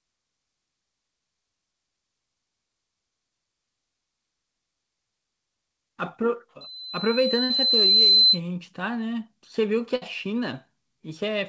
Apro- Aproveitando essa teoria aí que a gente tá, né? Você viu que a China, isso é